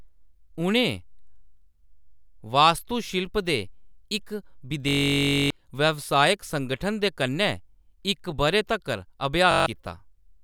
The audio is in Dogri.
उʼनें वास्तुशिल्प दे इक बिदेशी व्यावसायक संगठन दे कन्नै इक बʼरे तक्कर अभ्यास कीता।